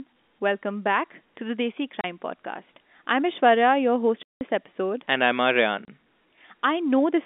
Welcome back to the Desi Crime Podcast. I'm Ishwarya, your host this episode. And I'm Aryan. I know this